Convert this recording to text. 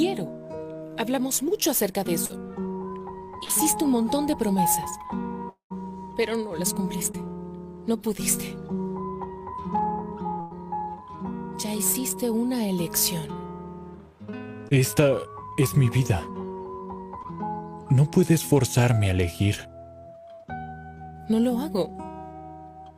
quiero. Hablamos mucho acerca de eso. Hiciste un montón de promesas, pero no las cumpliste. No pudiste. Ya hiciste una elección. Esta es mi vida. No puedes forzarme a elegir. No lo hago.